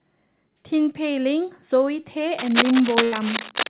Tin Pei Ling Zoe Tay and Lim Bo Yam